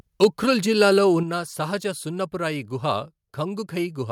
ఉఖ్రుల్ జిల్లాలో ఉన్న సహజ సున్నపురాయి గుహ ఖంగ్ఖుయి గుహ.